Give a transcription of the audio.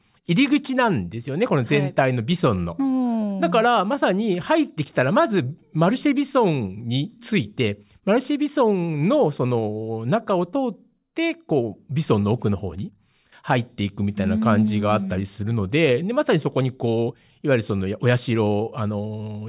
入り口なんですよね、この全体のビソンの。はい、だから、まさに入ってきたら、まずマルシェビソンについて、マルシェビソンのその中を通って、こう、ビソンの奥の方に入っていくみたいな感じがあったりするので、で、まさにそこにこう、いわゆるそのお社、あの、